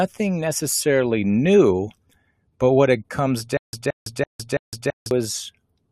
nothing necessarily new, but what it comes down was